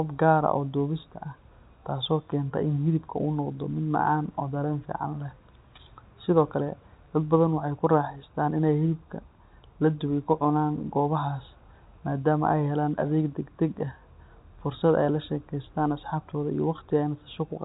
gaar ah oo dubista ah taasoo keenta in hilibka uu noqdo mid macaan oo dareen fiican leh. Sidoo kale, dad badan waxay ku raaxaystaan inay hilibka la dubay ku cunaan goobahaas maadaama ay helaan adeeg degdeg ah, fursad ay la sheekaystaan asxaabtooda iyo waqti ay nasasho ku